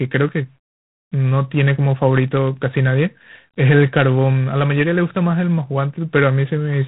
que creo que no tiene como favorito casi nadie, es el Carbón. A la mayoría le gusta más el Most Wanted, pero a mí se me